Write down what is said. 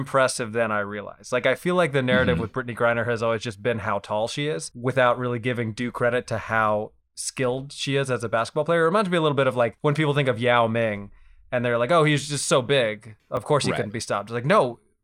impressive than I realized. Like I feel like the narrative mm-hmm. with Brittney Griner has always just been how tall she is, without really giving due credit to how skilled she is as a basketball player. It reminds me a little bit of like when people think of Yao Ming and they're like, "Oh, he's just so big. Of course he right. couldn't be stopped." It's like, no,